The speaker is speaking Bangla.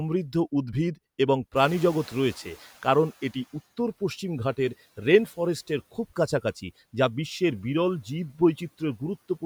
সমৃদ্ধ উদ্ভিদ এবং প্রাণীজগৎ রয়েছে কারণ এটি উত্তর পশ্চিম ঘাটের রেন ফরেস্টের খুব কাছাকাছি, যা বিশ্বের বিরল জীববৈচিত্র্যের গুরুত্বপূর্ণ